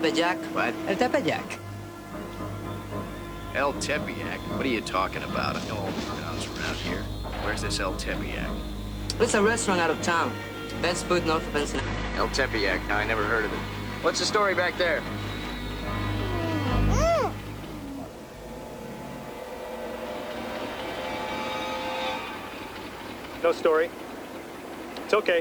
Tepeyac. What? El Tepeyac. El Tepeyac? What are you talking about? I know all the towns around here. Where's this El Tepeyac? It's a restaurant out of town. Best food north of Ensenada. El Tepeyac. I never heard of it. What's the story back there? No story. It's okay.